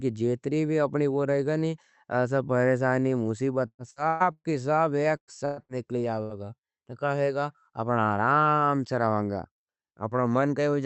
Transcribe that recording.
की छेत्री भी अपना रहेगो न्ही। सब परेशानी, मुसीबत सब के सब एक साथ आवा। अपना आराम से रहवेंगा, अपना मन कहीं भी